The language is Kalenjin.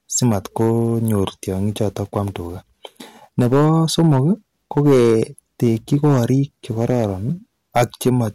simat konyor tiong'ichoton kwam tugaa, ne bo somok koketekyi korik chekororon ak chemachute